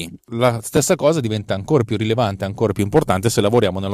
La stessa cosa diventa ancora più rilevante, ancora più importante se lavoriamo nello